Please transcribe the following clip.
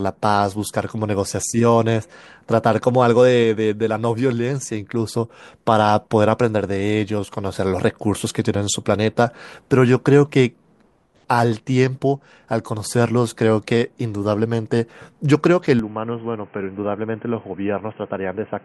la paz, buscar como negociaciones, tratar como algo de, de, de la no violencia incluso, para poder aprender de ellos, conocer los recursos que tienen en su planeta. Pero yo creo que al tiempo, al conocerlos, creo que indudablemente, yo creo que el humano es bueno, pero indudablemente los gobiernos tratarían de